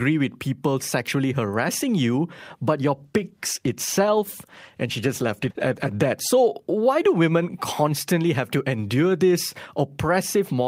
agree with people sexually harassing you but your pics itself. And she just left it at, at that. So, why do women constantly have to endure this oppressive